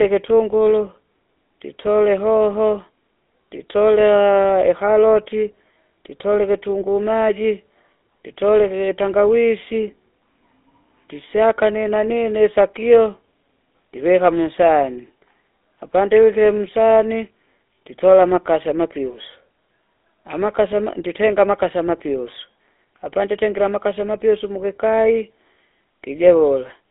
ikitunguru, nditule ihoho, nditulehaa ikaloti, nditule ikitunguu maji, nditule ik- itangawisi ndisyaka ninanii nisakio, ndivika musani, apandivikire musani! nditola amakasi amapyusu, amakasi ama- nditenga amakasi amapyusu, apanditengire amakasi amapyusu mukikai, kijevula.